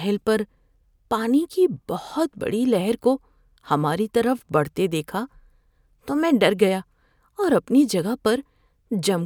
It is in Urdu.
پر پانی کی بہت بڑی لہر کو ہماری طرف بڑھتے دیکھا تو میں ڈر گیا اور اپنی جگہ پر جم